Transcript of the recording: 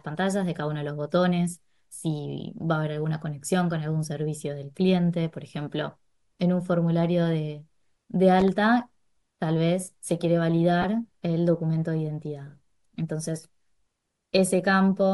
pantallas, de cada uno de los botones, si va a haber alguna conexión con algún servicio del cliente. Por ejemplo, en un formulario de, de alta, tal vez se quiere validar el documento de identidad. Entonces, ese campo